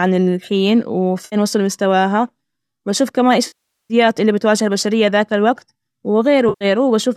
عن الحين وفين وصلوا مستواها، بشوف كمان إيش التحديات اللي بتواجه البشرية، ذاك الوجت وغيره وغيره، وبشوف